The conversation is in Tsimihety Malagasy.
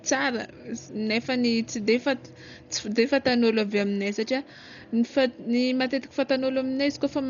tsara nefany tsy de fat- tsy de fantan'ôlo avy amignay satria ny fa- matetiky fantan'ôlo aminay izy kôfa